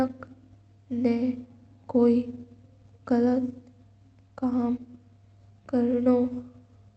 मनक जूठ